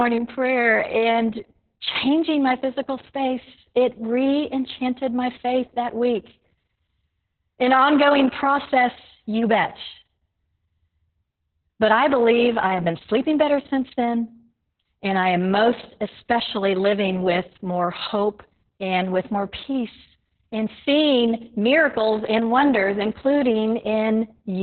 morning prayer and changing my physical space. It re enchanted my faith that week. An ongoing process, you bet. But I believe I have been sleeping better since then, and I am most especially living with more hope and with more peace and seeing miracles and wonders, including in